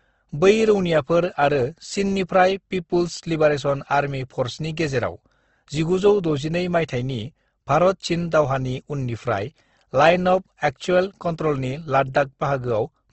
बै रौनियाफोर आरो चिननिफ्राय पिपुल्स लिबारेशन आर्मी फ'र्सनि गेजेराव 1962 माइथायनि भारत-चिन दावहानि उननिफ्राय लाइन अफ एक्सुएल कन्ट्र'लनि लाद्दाख बाहागोआव